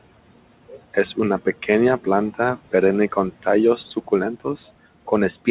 Es una pequeña planta perenne con tallos suculentos con